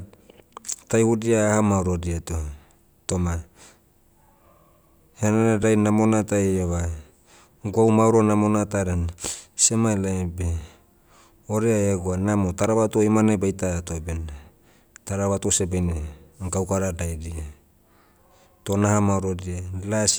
taihudia aha maorodia toh- toma, henanadai namona ta iava, gwau maoro namona ta dan, semailai beh, orea egwa namo taravatu imanai baita ato benda, taravatu seh baine, gaukara laidia. Toh naha maorodia, lasi,